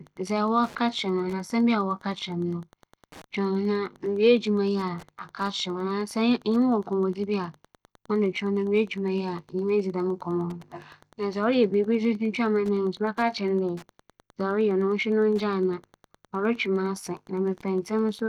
mebɛba ebetsie na gyaa me